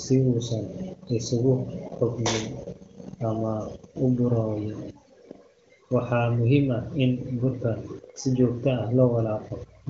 si uusan u samaynin xumbo ama burooyin. Waxaa muhiim ah in burka si joogto ah loo walaaqo